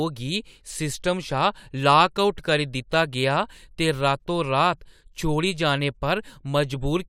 गी सिस्टम शा lock out करी दित्ता गेआ ते रातो-रात छोड़ी जाने पर मजबूर